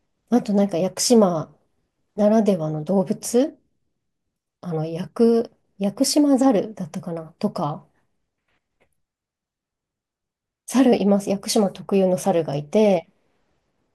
あとなんか屋久島ならではの動物、あの、屋久、屋久島ザルだったかなとか、猿ルいます。屋久島特有の猿ルがいて、